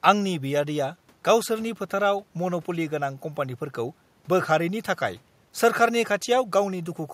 आंनि बियादैआ गावसोरनि फोथाराव मन'प'लि गोनां कम्पानिफोरखौ बोखारैनि थाखाय सोरखारनि खाथियाव गावनि दुखुखौ